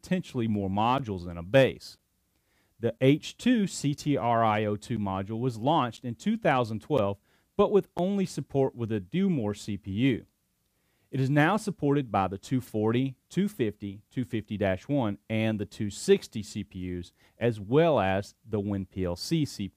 potentially more modules in a base. The H2 CTRIO2 module was launched in 2012, but with only support with a DoMore CPU. It is now supported by the 240, 250, 250-1, and the 260 CPUs, as well as the WinPLC CPU.